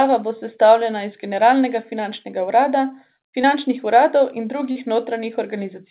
bo sestavljena iz Generalnega finančnega urada, finančnih uradov in drugih notranjih organizacijskih